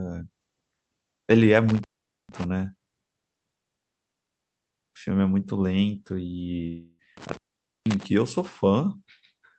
Ele é né? O filme é muito lento e que eu sou fã,